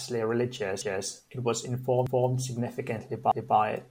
religious it was informed significantly by it.